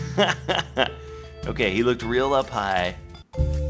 okay, he looked real up high.